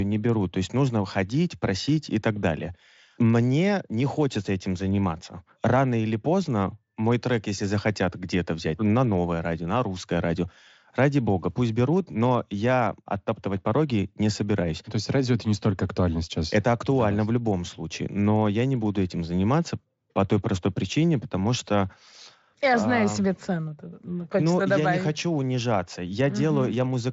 не берут. То есть нужно ходить, просить и так далее. Мне не хочется этим заниматься. Рано или поздно мой трек, если захотят где-то взять, на новое радио, на русское радио, Ради бога, пусть берут, но я оттаптывать пороги не собираюсь. То есть радио это не столько актуально сейчас? Это актуально в любом случае, но я не буду этим заниматься по той простой причине, потому что я а, знаю а, себе цену. Ну, хочется ну, добавить. я не хочу унижаться. Я угу. делаю, я